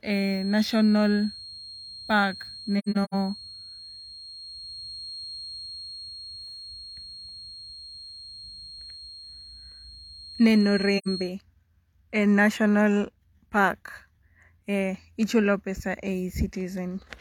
e national park neno neno rembe e national park, eh ichulo pesa e eCitizen.